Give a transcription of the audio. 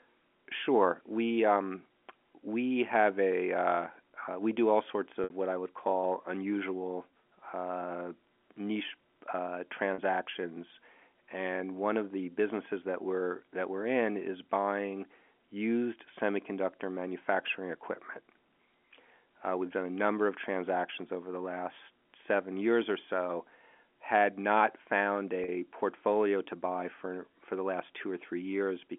Sure. We, um, we have a. Uh, uh, we do all sorts of what I would call unusual uh, niche uh, transactions. And one of the businesses that we're that we're in is buying used semiconductor manufacturing equipment. Uh, we've done a number of transactions over the last seven years or so. Had not found a portfolio to buy for for the last two or three years